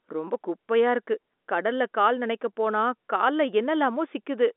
ரொம்ப குப்பையா இருக்கு, கடல்ல கால் நணைக்கப் போனா கால்ல என்னலாமோ சிக்குது.